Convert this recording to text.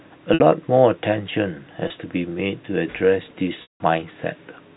A lot more attention has to be made to address this mindset